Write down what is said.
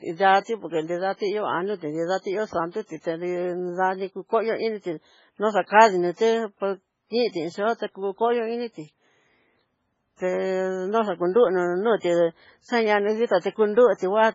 danti porque, nidanti ño añute nidati on xa'án tuté, tinrí dani koyo initi noxakadi nró té por inti xho te ko koyo initi te noxakunrunó noti xañani ditati kunruti nguati